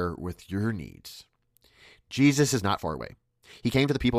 with your needs. Jesus is not far away. He came to the people